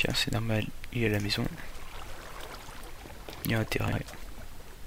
un, hein, c'est normal, il est à la maison. Il y a intérêt.